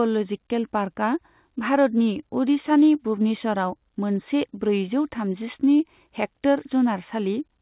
zoological पार्कआ भारतनि अडिशानि भुबनेश्वरआव मोनसे ब्रैजौ थामजिस्नि हेक्टर जुनारसालि